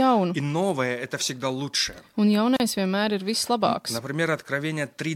jaunu. И новое – это всегда лучше. Un jaunais vienmēr ir vislabāks. Например, Откровение